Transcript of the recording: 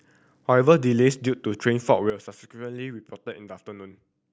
however delays due to train fault were subsequently reported in the afternoon